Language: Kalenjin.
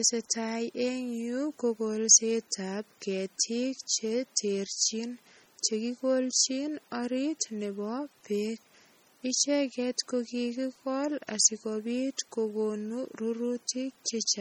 netesetai eng yu ko kolsetab ketik che terchin che kikolchin orit nebo beek. Icheget ko kikigol asigopit kokonu rurutik che